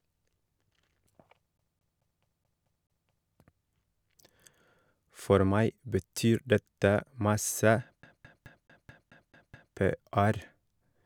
- For meg betyr dette masse PR,